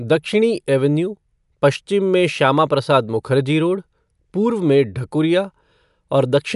दक्षिणी एवेन्यू, पश्चिम में श्यामाप्रसाद मुखर्जी रोड, पूर्व में ढकुरिया और दक्षिण